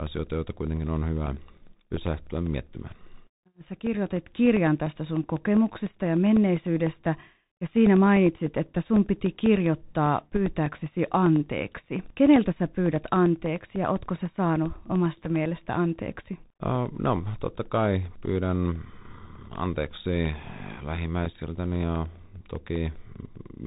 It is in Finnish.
asioita, joita kuitenkin on hyvä pysähtyä miettimään. Sä kirjoitit kirjan tästä sun kokemuksesta ja menneisyydestä ja siinä mainitsit, että sun piti kirjoittaa pyytääksesi anteeksi. Keneltä sä pyydät anteeksi ja otko sä saanut omasta mielestä anteeksi? Uh, no, totta kai pyydän anteeksi lähimmäisiltäni ja toki